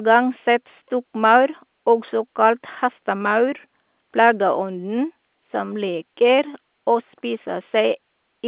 gang sett stokkmaur , også kalt hestemaur, plageånden som liker å spise seg